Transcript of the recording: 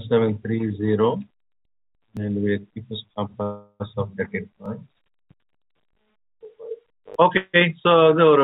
1730. And we keep a stop loss of 13 points. Okay so வந்து ஒரு